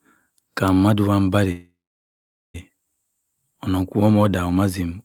monaghu. onongh kwa wo odaghem